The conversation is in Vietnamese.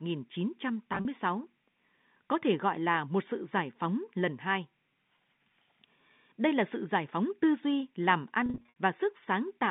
1986, có thể gọi là một sự giải phóng lần hai. Đây là sự giải phóng tư duy, làm ăn và sức sáng tạo